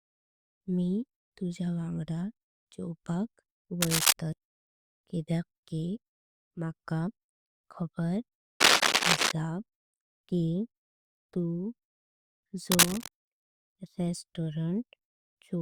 मी तुझ्या वांगडा जेवपाक वैतय। किद्याक की मका खबर आसा की तू जो रेस्टॉरंट।